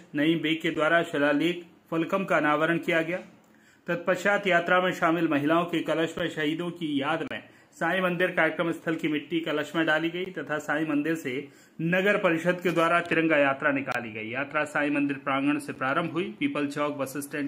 Naeem bag के द्वारा शिलालेख फलकम का अनावरण किया गया तत्पश्चात यात्रा में शामिल महिलाओं के कलश में शहीदों की याद में साई मंदिर कार्यक्रम स्थल की मिट्टी कलश में डाली गई तथा साई मंदिर से नगर परिषद के द्वारा तिरंगा यात्रा निकाली गई यात्रा साई मंदिर प्रांगण से प्रारंभ हुई पीपल चौक बस स्टैंड